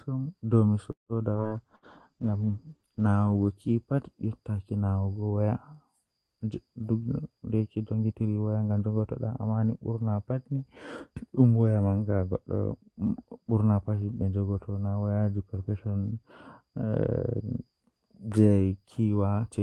kadi waɗtude